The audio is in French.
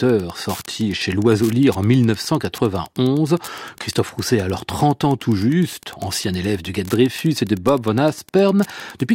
sorti chez Loiseau lyre en 1991. Christophe Rousset a alors 30 ans tout juste, ancien élève du Gade Dreyfus et de Bob von Aspern. Depuis